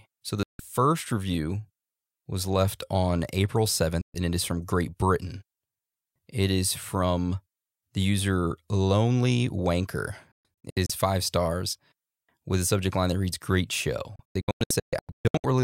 So this first review was left on April seventh, and it is from Great Britain. It is from the user Lonely Wanker. It is five stars with a subject line that reads Great Show. They go on to say, I don't really